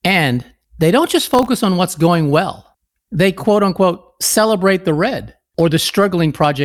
And they don't just focus on what's going well, they quote unquote celebrate the red or the struggling projects